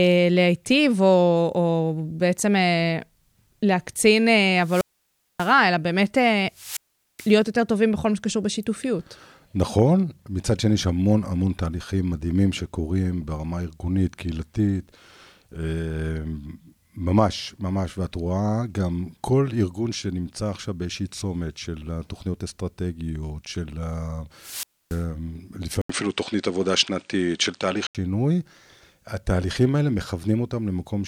להיטיב, או, או בעצם להקצין, אה, רע, אלא באמת אה, להיות יותר טובים בכל מה שקשור בשיתופיות. נכון, מצד שני יש המון המון תהליכים מדהימים שקורים ברמה ארגונית, קהילתית, אה, ממש, ממש, ואת רואה גם כל ארגון שנמצא עכשיו באיזושהי צומת של התוכניות אסטרטגיות, של לפעמים אפילו תוכנית עבודה שנתית, של תהליך שינוי, התהליכים האלה מכוונים אותם למקום